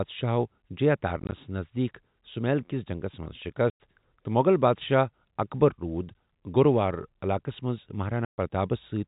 بادشاہٕو جییہ تارنس نَزدیٖک سمیل کِس جَنٛگَس مَنٛز شِکَست ، تہٕ مو٘غل بادشاہ اَکبَر روٗد گوروار علاقَس مَنٛز مَہارانا پرٛتاپَس سۭتۍ